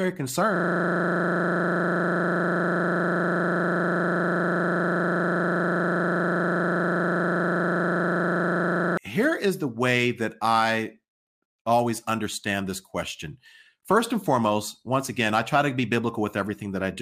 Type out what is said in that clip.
very concerned here is the way that I always understand this question. First and foremost, once again, I try to be biblical with everything that I do.